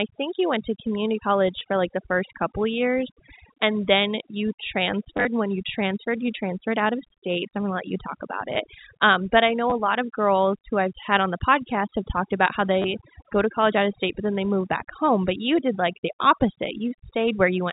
I think you went to community college for like the first couple years, and then you transferred. when you transferred, you transferred out of state. So I'm gonna let you talk about it. Um, but I know a lot of girls who I've had on the podcast have talked about how they go to college out of state, but then they move back home. But you did like the opposite. You stayed where you went